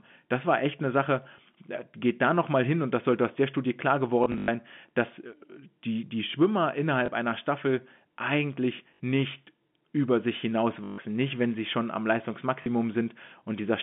das war echt eine Sache. Äh, geht da nochmal hin und das sollte aus der Studie klar geworden sein, dass äh, die, die Schwimmer innerhalb einer Staffel eigentlich nicht über sich hinauswachsen, nicht wenn sie schon am Leistungsmaximum sind und dieser